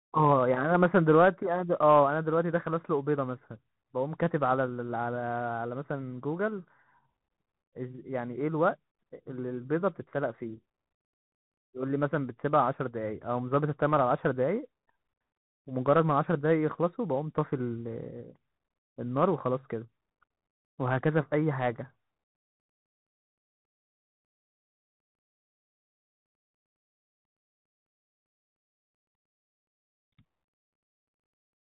اه يعني انا مثلا دلوقتي انا د... اه انا دلوقتي داخل اسلق بيضه مثلا بقوم كاتب على ال... على على مثلا جوجل إز... يعني ايه الوقت اللي البيضه بتتسلق فيه يقول لي مثلا بتسيبها 10 دقايق او مظبط التايمر على 10 دقايق ومجرد ما عشر دقايق يخلصوا بقوم طافي ال- النار وخلاص كده وهكذا في اي حاجة